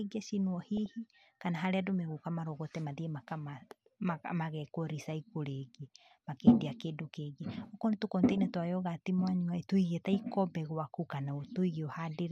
rĩngĩcinwo hihi kana harĩa andũ megũka marogote mathiĩ magekwo recycle rĩngĩ matuĩke kĩndũ kĩngĩ. Akorwo nĩ tũ container twa yogati mwanyua-ĩ tũige ta ikombe gwaku kana ũtũige ũhandĩre